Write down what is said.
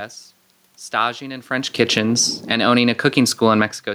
staging in French kitchens, and owning a cooking school in Mexico